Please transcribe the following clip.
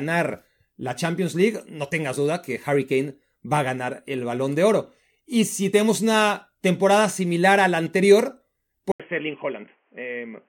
ganar la Champions League, no tengas duda que Harry Kane va a ganar el balón de oro. Y si tenemos una temporada similar a la anterior, pues Erling Holland em,